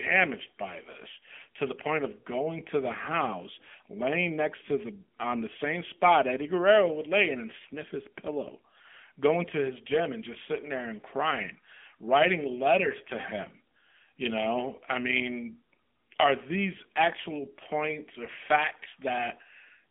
damaged by this to the point of going to the house, laying next to the, on the same spot Eddie Guerrero would lay in and sniff his pillow, going to his gym and just sitting there and crying, writing letters to him. You know, I mean, are these actual points or facts that